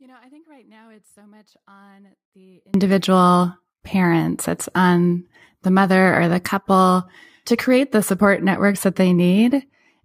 individual parents. It's on the mother or the couple to create the support networks that they need.